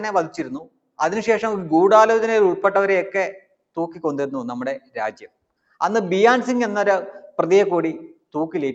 തന്നെ വധിച്ചിരുന്നു അതിനുശേഷം ഗൂഢാലോചനയിൽ ഉൾപ്പെട്ടവരെയൊക്കെ തൂക്കിക്കൊണ്ടിരുന്നു നമ്മുടെ രാജ്യം അന്ന് ബിയാൻ സിംഗ് എന്നൊരു പ്രതിയെ കൂടി തൂക്കിലേറ്റിയിരുന്നു